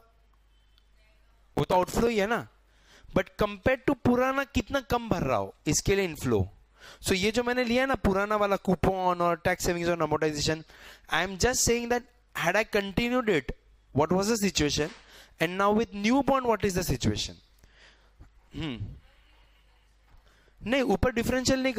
वो तो आउटफ्लो ही है ना बट कंपेयर टू पुराना कितना कम भर रहा हो इसके लिए इनफ्लो सो so, ये जो मैंने लिया ना पुराना वाला कूपन और टैक्स सेविंग्स और amortisation I am just saying that had I continued it what was the situation and now with new bond what is the situation नहीं ऊपर डिफरेंशियल नहीं